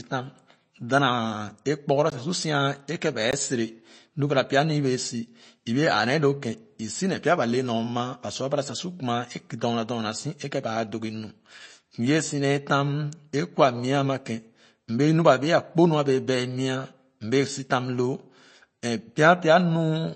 sitam da naa é kpugoro sia é kèn ba ɛɛ sitam da naa é kpugoro sia é kèn ba ɛɛ sere lu gara pya nu é bɛɛ si é bee ãã nee lo kèn é si ned pya ba le nɔr maa ba su a bara ba su kuma dorna dorna si é kèn bɛɛ dɔ gih nu é ye si nee tam é kira nya ama kèn m akpo nu a bee bɛɛ nya m bee si tam loo ɛ pya pya nu